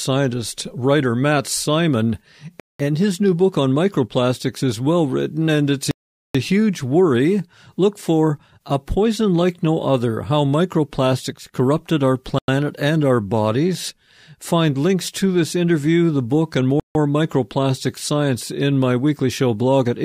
scientist, writer Matt Simon, and his new book on microplastics is well written and it's a huge worry. Look for A Poison Like No Other How Microplastics Corrupted Our Planet and Our Bodies. Find links to this interview, the book, and more microplastic science in my weekly show blog at